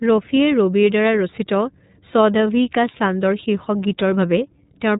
ৰফিয়ে ৰবিৰ দ্বাৰা ৰচিত চৌদহৱীঁ কা চান্দৰ শীৰ্ষক গীতৰ বাবে তেওঁৰ